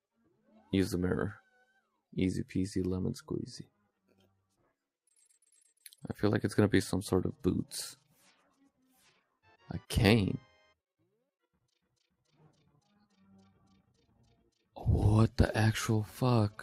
Use the mirror. Easy peasy lemon squeezy. I feel like it's gonna be some sort of boots. A cane. What the actual fuck?